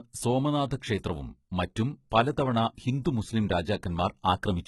സോമനാഥക്ഷേത്രവും മറ്റും പലതവണ ഹിന്ദു മുസ്ലിം രാജാക്കന്മാർ ആക്രമിച്ചത്